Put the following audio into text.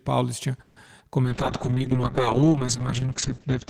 Paulis tinha comentado comigo no HU, mas imagino que você deve